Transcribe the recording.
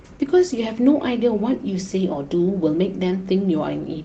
because you have no idea what you say or do will make them think you're an